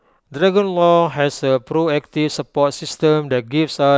dragon law has A proactive support system that gives us